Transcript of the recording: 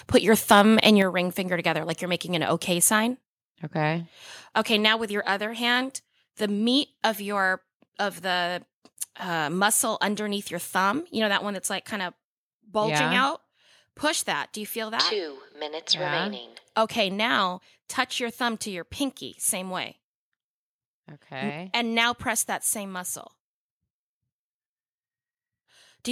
Put your thumb and your ring finger together, like you're making an okay sign. Okay. Okay. Now, with your other hand, the meat of your of the uh, muscle underneath your thumb. You know that one that's like kind of bulging yeah. out. Push that. Do you feel that? Two minutes yeah. remaining. Okay, now touch your thumb to your pinky, same way. Okay. And now press that same muscle. Do